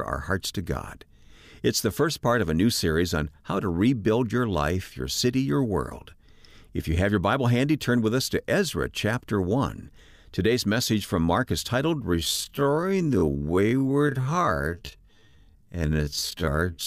our hearts to God. It's the first part of a new series on how to rebuild your life, your city, your world. If you have your Bible handy, turn with us to Ezra chapter 1. Today's message from Mark is titled Restoring the Wayward Heart, and it starts